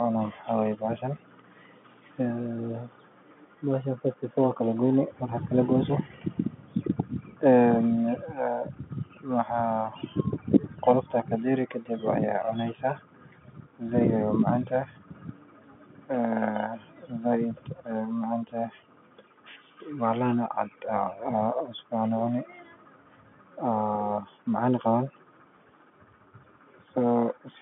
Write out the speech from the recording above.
waa kalgooyni qolofta kadersa. said umacantehe bahalan caan cuni